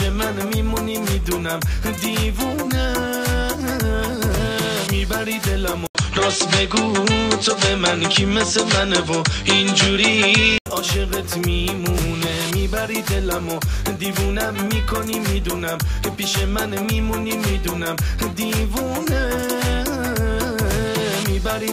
من میمونی میدونم دیوونه میبری دلمو راست بگو تو به من کی مثل منه و اینجوری عاشقت میمونه میبری دلمو دیوونم میکنی میدونم که پیش من میمونی میدونم دیوونه میبری